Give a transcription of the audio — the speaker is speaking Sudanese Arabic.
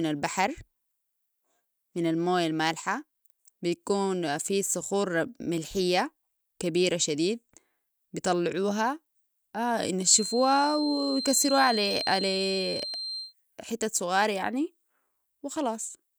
من البحر من المويه المالحه بيكون في صخور ملحية كبيرة بطلعوها ونشفوها ويكسرها على حتت صغيرة وخلاص